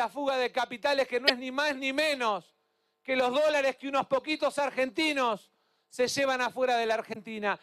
fuga de capitales que no es ni más ni menos que los dólares que unos poquitos argentinos se llevan afuera de la Argentina.